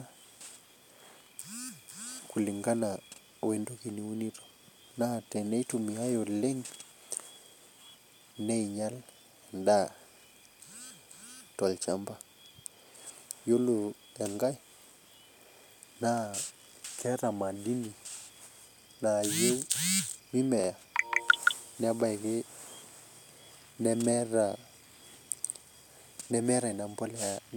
kulingana wentoki niunito naa tenei tumiyai oleng'nengial edaa tolchamba, iyiolo engae naa keeta imali nayieu mimeya nebaki nemeeta ina mpolea